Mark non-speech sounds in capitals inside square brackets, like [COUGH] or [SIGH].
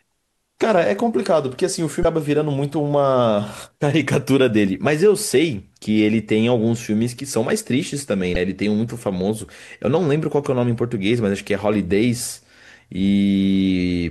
Cara, é complicado, porque assim, o filme acaba virando muito uma [LAUGHS] caricatura dele. Mas eu sei que ele tem alguns filmes que são mais tristes também, né? Ele tem um muito famoso. Eu não lembro qual que é o nome em português, mas acho que é Holidays. E,